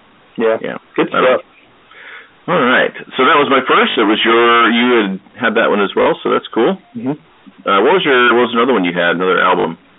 Yeah, yeah, good stuff. All right, so that was my first. It was your you had had that one as well, so that's cool. Mm-hmm. Uh, what was your what was another one you had? Another album.